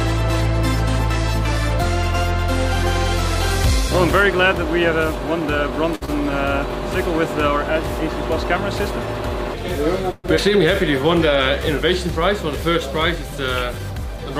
Well, I'm very glad that we have uh, won the bronze and uh, with our AC Plus camera system. We're extremely happy to have won the Innovation Prize, For the first prize, uh,